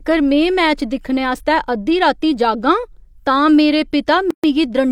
जेकर में मैच दिक्खने आस्तै अद्धी राती जागां तां मेरे पिता मिगी द्रंडी